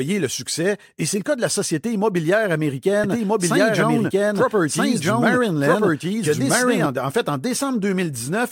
le succès, et c'est le cas de la société immobilière américaine St. John Properties du Maryland, qui a décidé, en, fait, en décembre 2019,